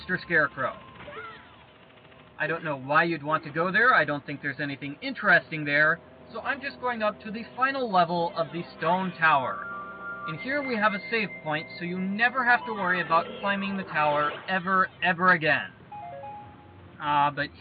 Scarecrow. I don't know why you'd want to go there, I don't think there's anything interesting there, so I'm just going up to the final level of the Stone Tower. And here we have a save point, so you never have to worry about climbing the tower ever, ever again. Ah, uh, but